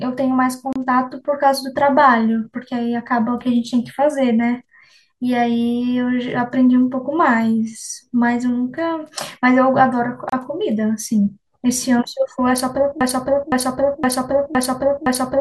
eu tenho mais contato por causa do trabalho, porque aí acaba o que a gente tem que fazer, né? E aí eu já aprendi um pouco mais, mas eu nunca, mas eu adoro a comida, assim. Esse ano, se eu for, é só pela